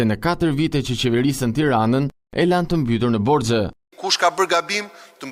në 4 vite që qeverisën Tiranën e lanë të mbytur në borxhe. Kush ka bërë gabim, të